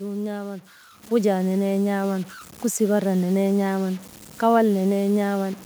suŋun n̰aaman, wujaa nenee n̰aaman, kusibara nenee n̰aaman, kawal nenee n̰aaman,